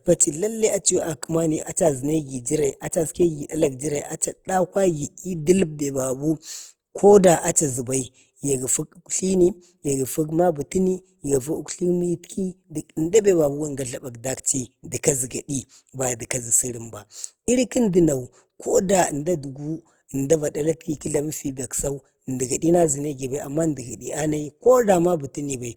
karfati lallai achi a kəmani achi a ʒənegi jirai achi a dawhagi i dələp be babu ko da aci aʒu bai ya gəfu uktlini, ya gəfu mabətini, uktli metki, əmbabe babu wun ga jlaba daleci də kaʒi gade ba da kaʒi sarən ba. iri kənduno koda əmda dugu əmda va jlamək da latki kə jlamu fi baksau əmdi na aʒonau bai amma əmdi gadina anayi koda mabə tənibai